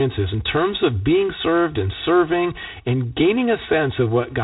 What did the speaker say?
in terms of being served and serving and gaining a sense of what